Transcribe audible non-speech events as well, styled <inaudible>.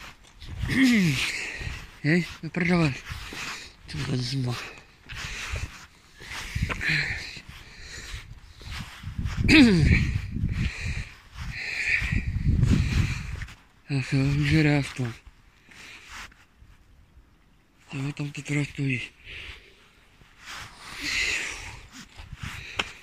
<clears throat> Эй, продавать. Тут зима. Ах, жираф там. Чего там тут растуешь?